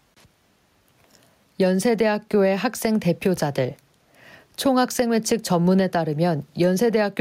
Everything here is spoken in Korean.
연세대학교의 학생 대표자들 총학생회 측 전문에 따르면 연세대학교